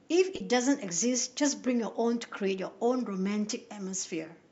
if it doesn't exist just bring your own to create your own romantic atmosphere